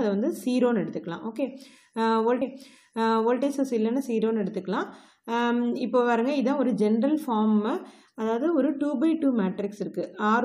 அதை வந்து சீரோன்னு எடுத்துக்கலாம் ஓகே வோல்டேஜ் சோர்ஸ் இல்லைன்னா சீரோன்னு எடுத்துக்கலாம் இப்போ பாருங்கள் இதான் ஒரு ஜென்ரல் ஃபார்ம் அதாவது ஒரு டூ பை டூ மேட்ரிக்ஸ் இருக்குது ஆர்